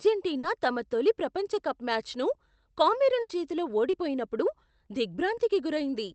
Argentina తమ తొలి ప్రపంచ కప్ మ్యాచ్ను కామెరూన్ చేతిలో ఓడిపోయినప్పుడు దిగ్భ్రాంతికి గురైంది.